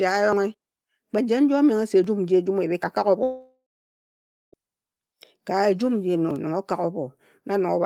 a yonghe, kpe jen nji omenghe se ejum ji ejum ebhi ka kak obho Ka ejum nji no nong okak obho na nong